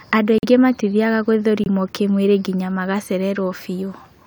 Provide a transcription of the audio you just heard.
Andũ aingĩ matithiaga gũthũrimwo kĩmwĩrĩ nginya magacererwo biũ